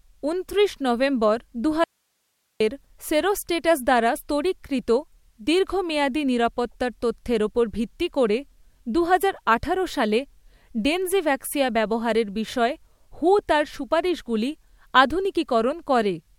উনত্রিশ নভেম্বর দু এর সেরোস্টেটাস দ্বারা স্তরীকৃত দীর্ঘমেয়াদী নিরাপত্তার তথ্যের ওপর ভিত্তি করে দুহাজার আঠারো সালে ডেনজিভ্যাক্সিয়া ব্যবহারের বিষয়ে হু তার সুপারিশগুলি আধুনিকীকরণ করে।